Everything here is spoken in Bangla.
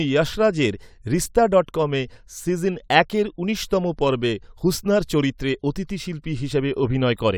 যশ রাজের রিশতা ডটকমে সিজন একের উনিশতম পর্বে হুসনার চরিত্রে অতিথিশিল্পি হিসেবে অভিনয় করেন।